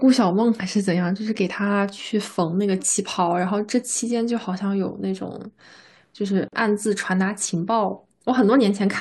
顾晓梦还是怎样，就是给她去缝那个旗袍，然后这期间就好像有那种就是暗自传达情报。我很多年前看